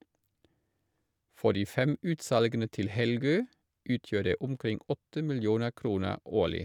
For de fem utsalgene til Helgø utgjør det omkring 8 millioner kroner årlig.